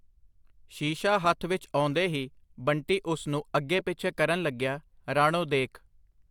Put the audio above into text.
ਸ਼ੀਸ਼ਾ ਹੱਥ ਵਿੱਚ ਆਉਂਦੇ ਹੀ ਬੰਟੀ ਉਸਨੂੰ ਅੱਗੇ ਪਿੱਛੇ ਕਰਨ ਲੱਗਿਆ, ਰਾਣੋ ਦੇਖ!